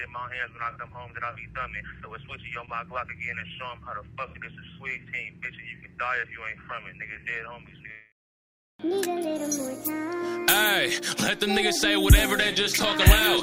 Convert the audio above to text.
in my hands when I come home that I'll be thumbing. So we're switching on my Glock again and show them how to fuck it. It's a sweet team, bitch, and you can die if you ain't from it. Niggas dead homies, nigga. Need a little more time. Hey, let them niggas say whatever, they just talkin' loud.